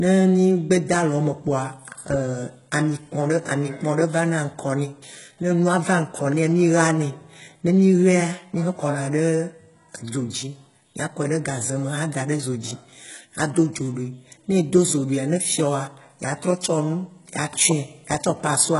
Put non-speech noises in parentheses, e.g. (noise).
Ne mì gbe da lɔ me kpoa, (hesitation) amikpɔ̃-amikpɔ̃ ɖe vana ŋgɔ nɛ, ne nua va ŋkɔ nɛa, mì hanɛ, ne mì hae, mì xɔ kɔna ɖe edzo dzi, mìa kɔɛ ɖe gaze me ada ɖe dzodzi ado dzo ɖui, ne do dzo ɖui ne fiɔa, ya trɔ tsɔ nu ya tsuiɛ, ya tsɔ pasoir